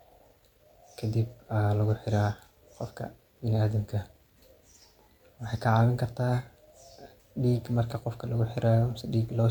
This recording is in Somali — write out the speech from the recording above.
kadib ayaa lagu xiraa qofka biniadamka, waxeey kaa cawin karta diig marka qofka lagu xiraayo ama loo